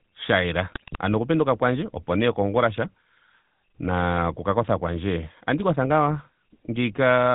sha yela. Ano oku penduka kwandje one yokoongulasha. na oku ka kotha kwandje. ohandi kotha ngaa